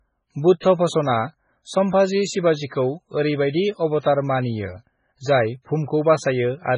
बुद्धभूषणआ संभाजी शिवाजीखौ ओरैबायदि अवतार मानियो जाय भुमखौ बासायो